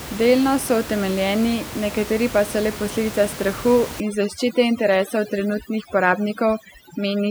Delno so utemeljeni, nekateri pa so le posledica strahu in zaščite interesov trenutnih uporabnikov, meni